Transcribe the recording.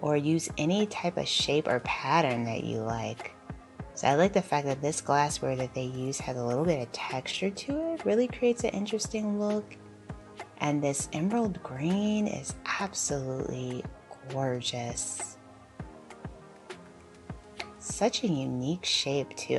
or use any type of shape or pattern that you like. So I like the fact that this glassware that they use has a little bit of texture to it, really creates an interesting look. And this emerald green is absolutely gorgeous such a unique shape too.